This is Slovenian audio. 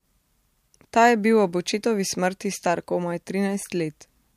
Ta je bil ob očetovi smrti star komaj trinajst let.